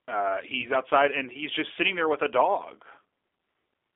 uh, he's outside and he's just sitting there with a dog.